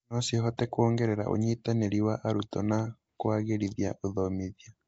no cihote kuongerera ũynitanĩri wa arutwo na kũagĩrithia ũthomithia